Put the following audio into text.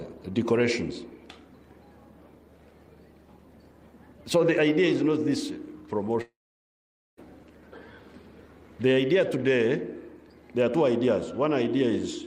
decorations. So the idea is not this promotion The idea today, there are two ideas. One idea is,